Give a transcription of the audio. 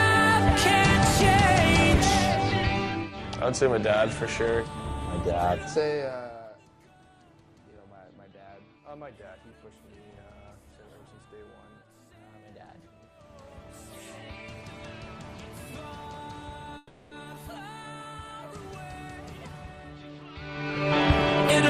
I'd say my dad for sure. My dad. say, uh, you know, my, my dad. Uh, my dad, he pushed me uh, ever since day one. Uh, my dad.